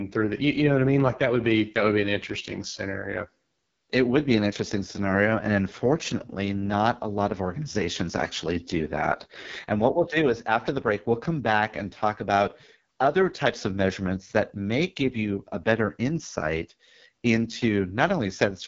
through the you, you know what I mean? Like that would be that would be an interesting scenario. It would be an interesting scenario. And unfortunately, not a lot of organizations actually do that. And what we'll do is after the break, we'll come back and talk about other types of measurements that may give you a better insight into not only